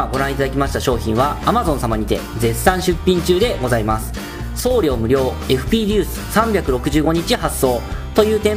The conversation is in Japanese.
まご覧いただきました商品は Amazon 様にて絶賛出品中でございます送料無料 FP リュース365日発送という店